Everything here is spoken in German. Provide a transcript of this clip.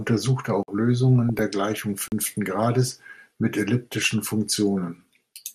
untersuchte auch Lösungen der Gleichung fünften Grades mit elliptischen Funktionen.